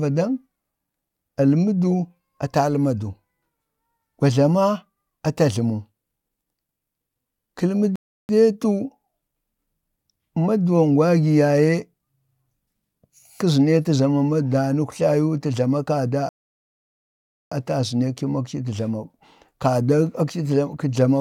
vadaŋ, almədu, atəlmadu, wa jlama, ata jlamu, kəlmə deetu maduwa aŋgwagi ya ye, kəzəneetu mama danuktlayu tə jlama kada, atə zənək ci ma aci tə jlama kadaw aci tə jlama